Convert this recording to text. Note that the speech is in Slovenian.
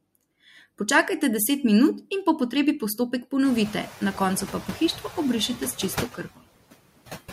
Počakajte deset minut in po potrebi postopek ponovite, na koncu pa pohištvo obrišite s čisto krpo.